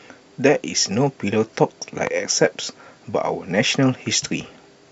there is no pillow talk like excepts about our national history